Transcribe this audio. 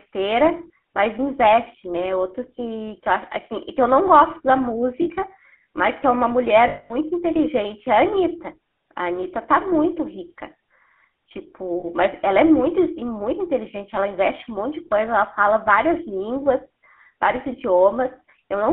besteira, mas investe, né? Outro que, que, eu, a- que, que eu não gosto da música, mas que é uma mulher muito inteligente, é a Anitta. A Anitta tá muito rica. Tipo, mas ela é muito, e muito inteligente, ela investe um monte de coisa, ela fala várias línguas, vários idiomas. Eu não